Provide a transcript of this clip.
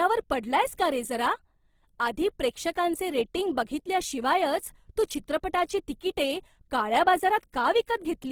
पडलायस का रे जरा? आधी प्रेक्षकांचे रेटिंग बघितल्याशिवायच तू चित्रपटाची तिकिटे काळ्या बाजारात का विकत घेतलीस?